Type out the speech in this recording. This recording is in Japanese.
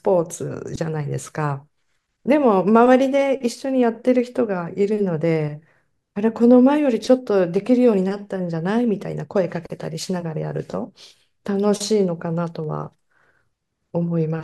ポーツじゃないですか。でも、周りで一緒にやってる人がいるので、あれ、この前よりちょっとできるようになったんじゃないみたいな声かけたりしながらやると楽しいのかなとは思いま